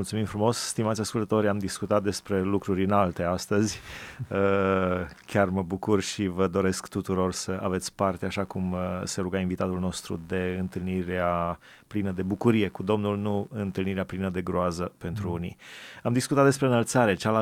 mulțumim frumos. Stimați ascultători, am discutat despre lucruri înalte astăzi. Uh, chiar mă bucur și vă doresc tuturor să aveți parte, așa cum uh, se ruga invitatul nostru, de întâlnirea plină de bucurie cu Domnul, nu întâlnirea plină de groază pentru mm. unii. Am discutat despre înălțare, cealaltă